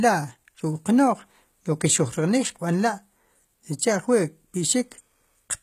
pu wuq no'j, loke xujyolik xiqb'anla' sicha'ajwi' kb'i'xik,